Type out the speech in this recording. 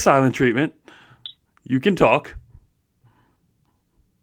silent treatment. You can talk.